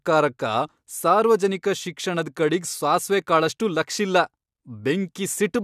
ಸರ್ಕಾರಕ್ಕ ಸಾರ್ವಜನಿಕ ಶಿಕ್ಷಣದ್ ಕಡಿಗ್ ಸಾಸ್ವೆ ಕಾಳಷ್ಟೂ ಲಕ್ಷಿಲ್ಲ, ಬೆಂಕಿ ಸಿಟ್